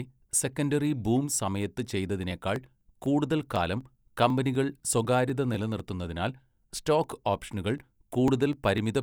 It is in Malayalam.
സെക്കൻഡറി ബൂം സമയത്ത് ചെയ്തതിനേക്കാൾ കൂടുതൽ കാലം കമ്പനികൾ സ്വകാര്യത നിലനിർത്തുന്നതിനാൽ, സ്റ്റോക്ക് ഓപ്ഷനുകൾ കൂടുതൽ